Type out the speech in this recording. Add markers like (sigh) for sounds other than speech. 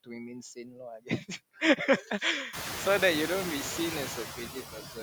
to remain sane lor i guess (laughs) so that you don't be seen as a crazy person